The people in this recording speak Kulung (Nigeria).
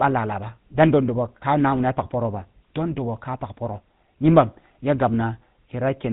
ba lala ba ka na wuna pag poro ba don dobo ka pag poro nyimbam ya gabna yara ken,